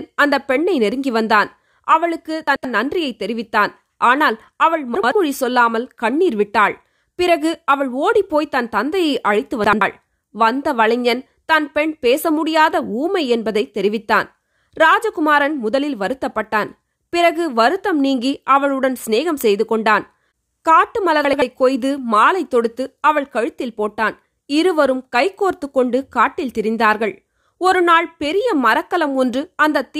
அந்த பெண்ணை நெருங்கி வந்தான் அவளுக்கு தன் நன்றியை தெரிவித்தான் ஆனால் அவள் மறுமொழி சொல்லாமல் கண்ணீர் விட்டாள் பிறகு அவள் ஓடிப்போய் தன் தந்தையை அழைத்து வந்தாள் வந்த வளைஞன் தன் பெண் பேச முடியாத ஊமை என்பதை தெரிவித்தான் ராஜகுமாரன் முதலில் வருத்தப்பட்டான் பிறகு வருத்தம் நீங்கி அவளுடன் சிநேகம் செய்து கொண்டான் காட்டு மலர்களை கொய்து மாலை தொடுத்து அவள் கழுத்தில் போட்டான் இருவரும் கைகோர்த்து கொண்டு காட்டில் திரிந்தார்கள் ஒரு நாள் பெரிய மரக்கலம் ஒன்று அந்த